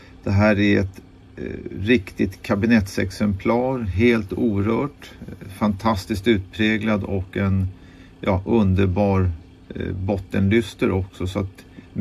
Det här är ett eh, riktigt kabinettsexemplar, helt orört, fantastiskt utpräglad och en ja, underbar Eh, bottenlyster också så att